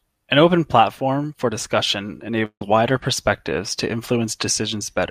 An open platform for discussion enables wider perspectives to influence decisions better.